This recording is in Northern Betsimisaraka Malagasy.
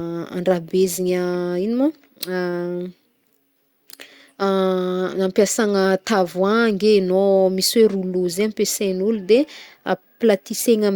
andrabezigny ino mo agnampiasagna tavoahangy e, no misy hoe roleau zay ampiasain'ôlo de aplatissena